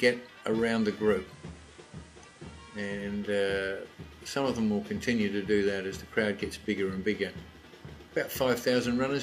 get around the group. And uh, some of them will continue to do that as the crowd gets bigger and bigger. About 5,000 runners